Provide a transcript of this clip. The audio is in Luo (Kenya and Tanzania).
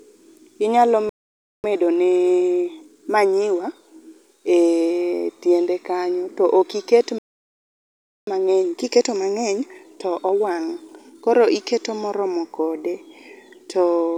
inyalo medone manyuwa e tiende kanyo to ok iket mangeny, iketo mangeny to owang koro iketo moromo kode to